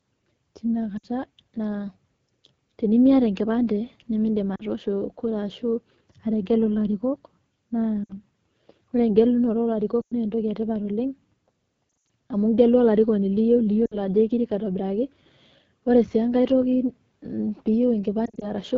inakata naa tenimieta enkipande, nimindim atoosho kura ashu ategwlu ilarikok naa ore engelunoto oolarikok naa entoki etipat oleng, igelu ilarikoni liyeu liyolo ajo ikirik aitobiraki. Ore sii enkae toki piyeu enkipande arashu